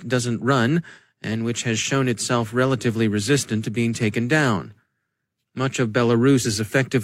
doesn't run, and which has shown itself relatively resistant to being taken down. Much of Belarus is effectively